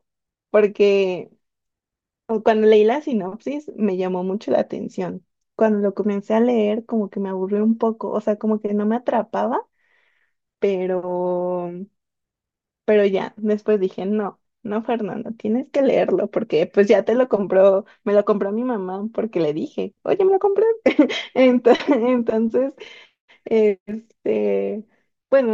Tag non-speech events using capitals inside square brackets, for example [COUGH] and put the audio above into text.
porque cuando leí la sinopsis me llamó mucho la atención. Cuando lo comencé a leer, como que me aburrió un poco, o sea, como que no me atrapaba, pero, pero ya, después dije, no, no, Fernando, tienes que leerlo, porque pues ya te lo compró, me lo compró mi mamá, porque le dije, oye, me lo compré. [LAUGHS] Entonces, Este, pues me